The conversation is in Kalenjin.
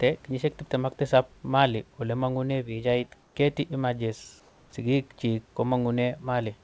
27 (Mali) ulemagune pichait, Getty Images Sigik chik komagune Mali.